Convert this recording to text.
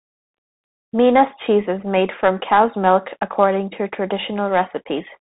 Minas cheese is made from cow's milk according to traditional recipes.